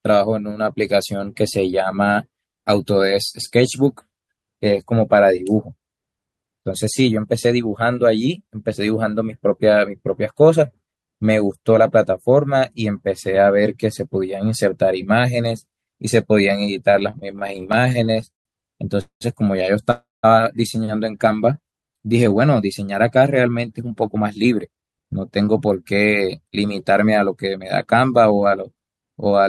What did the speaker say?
trabajo en una aplicación que se llama Autodesk Sketchbook, que es como para dibujo. Entonces sí, yo empecé dibujando allí, empecé dibujando mis propias, mis propias cosas, me gustó la plataforma y empecé a ver que se podían insertar imágenes y se podían editar las mismas imágenes. Entonces como ya yo estaba diseñando en Canva, dije, bueno, diseñar acá realmente es un poco más libre. No tengo por qué limitarme a lo que me da Canva o a, lo- o a